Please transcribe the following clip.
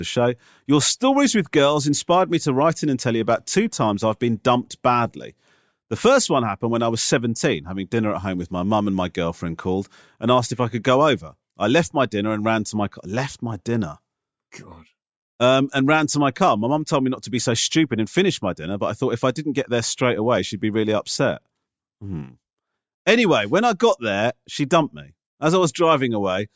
the show. Your stories with girls inspired me to write in and tell you about two times I've been dumped badly. The first one happened when I was 17, having dinner at home with my mum and my girlfriend called and asked if I could go over. I left my dinner and ran to my car. Left my dinner. God. Um, and ran to my car. My mum told me not to be so stupid and finish my dinner, but I thought if I didn't get there straight away, she'd be really upset. Hmm. Anyway, when I got there, she dumped me. As I was driving away,